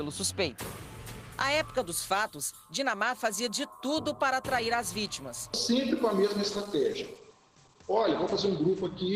pelo suspeito. À época dos fatos, Dinamar fazia de tudo para atrair as vítimas. Sempre com a mesma estratégia. Olha, vamos fazer um grupo aqui